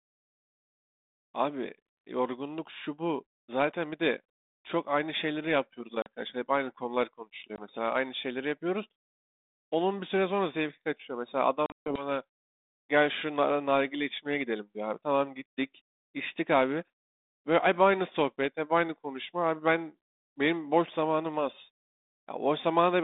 Abi yorgunluk şu bu. Zaten bir de çok aynı şeyleri yapıyoruz arkadaşlar. Hep aynı konular konuşuluyor mesela. Aynı şeyleri yapıyoruz. Onun bir süre sonra zevki kaçıyor. Mesela adam diyor bana gel şu nar- nargile içmeye gidelim diyor abi. Tamam gittik. içtik abi. Böyle hep aynı sohbet, hep aynı konuşma. Abi ben benim boş zamanım az. Ya boş zamanı da